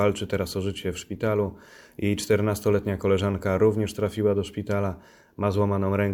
walczy teraz o życie w szpitalu. Jej 14-letnia koleżanka również trafiła do szpitala, ma złamaną